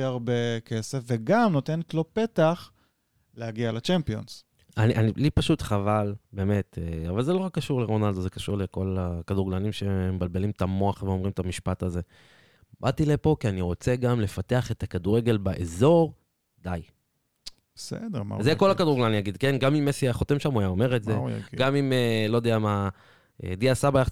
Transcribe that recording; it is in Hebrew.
הרבה כסף וגם נותנת לו פתח להגיע לצ'מפיונס. אני, אני, לי פשוט חבל, באמת, אה, אבל זה לא רק קשור לרונלדו, זה קשור לכל הכדורגלנים שמבלבלים את המוח ואומרים את המשפט הזה. באתי לפה כי אני רוצה גם לפתח את הכדורגל באזור, די. בסדר, מה הוא יגיד? זה כל הכדורגלן יגיד, כן? גם אם מסי היה חותם שם, הוא היה אומר את זה. גם אם, אה, לא יודע מה, אה, דיה סבא